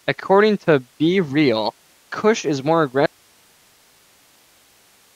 According to B-Real, Kush is more aggressive